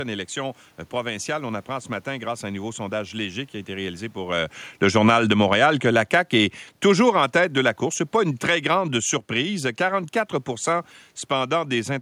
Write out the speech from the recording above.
élection provinciale, on apprend ce matin, grâce à un nouveau sondage léger qui a été réalisé pour le Journal de Montréal, que la CAQ est toujours en tête de la course. C'est pas une très grande surprise. 44 cependant des